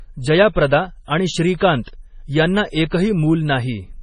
जयाप्रदा आणि श्रीकांत यांना एकही मूल नाही.